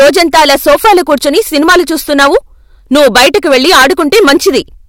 రోజంతా అలా సోఫాలో కూర్చొని సినిమాలు చూస్తున్నావు? నువ్వు బయటకి వెళ్లి ఆడుకుంటే మంచిది!